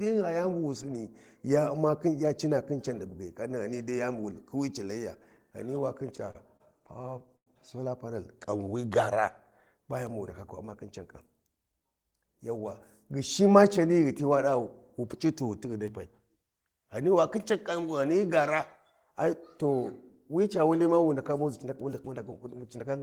din gha yani bu wu sini ya umma khin ya cina khin can di bughi kanni Ghani wa khin ca pawa solar panel kanwi gaara ba yani bu wu ndaka kwa umma khin can kan yawwa ghishiyi ma cani ghiti wa da wu puc’I tighu tighi nepai Ghani wa khin can kan Ghani gaara ai to wuya ca wali